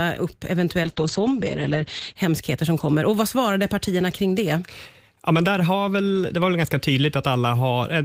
upp eventuellt då zombier eller hemskheter som kommer. Och vad svarade partierna kring det? Ja, men där har väl, det var väl ganska tydligt att alla har, eh,